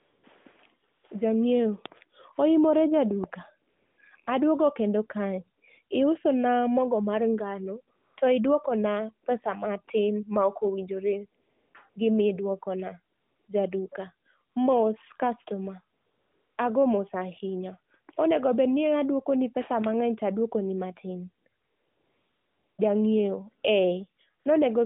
Jang'iewo: Oimore Jaduka, aduogo kendo kae. Iusona mogo mar ngano to idwokona pesa matin ma ok owinjore gimidwokona. Jaduka: Mos customer, ago mos ahinya. Onego obedni aduokoni pesa mang'eny tadwokoni matin. Jang'iewo: Ee, nonegobedni